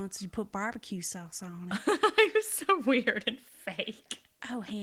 once you put barbecue sauce on it. he was so weird and fake. Oh,